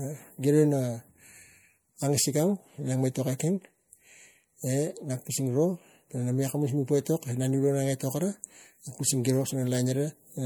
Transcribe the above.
giro ma angasik au ina me etok ekeng e nak pising ro lo mi akamus ana mi ro kusing giro e